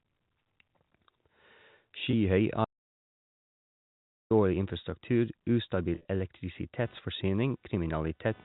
Skyhøy dårlig infrastruktur, ustabil elektrisitetsforsyning, kriminalitet